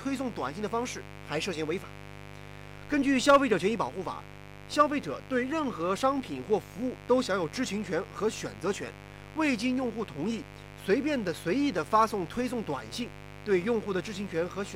推送短信的方式还涉嫌违法。根据《消费者权益保护法》，消费者对任何商品或服务都享有知情权和选择权，未经用户同意，随便的、随意的发送推送短信，对用户的知情权和选